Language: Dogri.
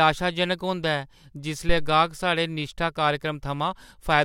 निराशाजनक होंदा ऐ जिसलै गाह्क साढ़े निश्ठा कार्यक्रम थमां